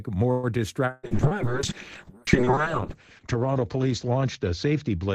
more distracted drivers rushing around. Toronto police launched a safety blitz